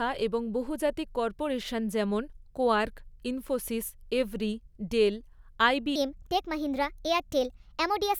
এবং বহুজাতিক কর্পোরেশন যেমন Quark, Infosys, Evry, Dell, IBM, Tech Mahindra, Airtel, Amadeus